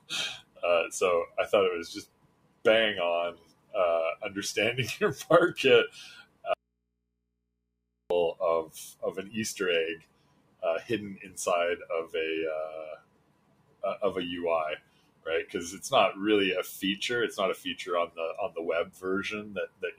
uh, so I thought it was just bang on uh, understanding your market uh, example of, of an Easter egg uh, hidden inside of a uh, uh, of a UI, right? Because it's not really a feature. It's not a feature on the on the web version that, that